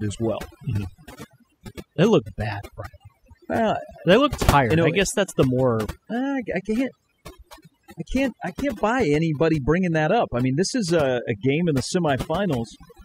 as well. Mm-hmm. They look bad Friday. Well, they look tired. You know, I guess that's the more. I, I, can't. I can't. I can't buy anybody bringing that up. I mean, this is a, a game in the semifinals.